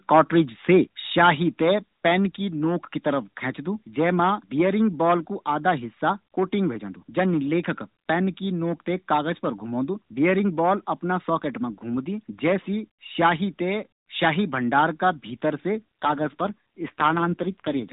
कोटेज का माध्यम से पेन मा स्याही भरे जांदी रिफिल का अंत मा नोक पर लग्यु बेयरिंग बॉल कु एक सिरा स्याही मा डूबी जांदु फिर कागज़ पर वे बेयरिंग का घूमण सी श्याही कागज़ पर चिपकी जांदी और लेखन या चित्रकारी कु कम पुरु ह्वे